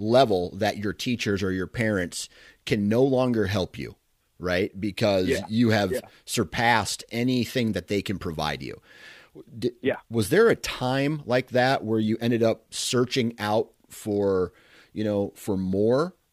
level that your teachers or your parents can no longer help you right because yeah. you have yeah. surpassed anything that they can provide you yeah was there a time like that where you ended up searching out for you know for more